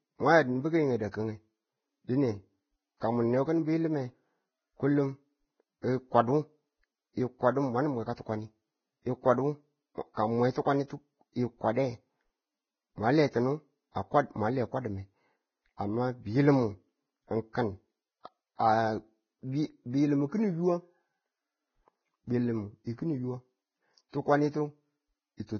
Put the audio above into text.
mwayadu nubu ka yingde a ki̱ne dine ka mwan a ne ki̱nin biyilim me kullum ng kwadu nge kwadu mwa nun mwe ka tukwani yi kwadu ka ng mwe tukwanitu nge kwade mwa letunu a kwad mwa le kwadune amma biyilim ng kin a- a b- biyilimmu kini yuang biyilimmu kini yuag tukwanitu nge